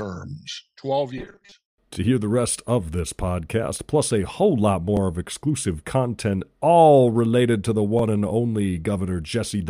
terms, 12 years. To hear the rest of this podcast, plus a whole lot more of exclusive content, all related to the one and only Governor Jesse the